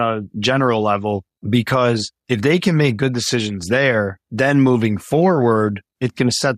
a general level because if they can make good decisions there, then moving forward, it's going to set